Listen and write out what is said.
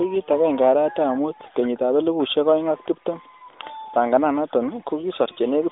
tarikit agenge arawetab mut, kenyitab elfusiek o'eng ak tibtem, Pang'ananoton ko kisor che nekit